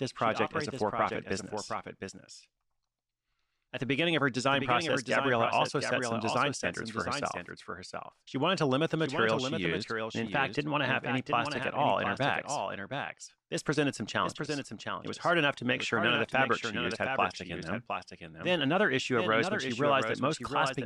she'd operate this project as a for profit business. At the beginning of her design process, Gabriella also set some design standards for herself. She wanted to limit the materials she used, and in fact, didn't want to have any plastic at all in her bags. This presented some challenges. It was hard enough to make sure none of the fabrics she used had plastic in them. Then another issue arose when she realized that